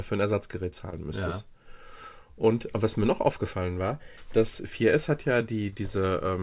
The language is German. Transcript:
für ein Ersatzgerät zahlen müsstest. Ja. Und was mir noch aufgefallen war, das 4S hat ja die, diese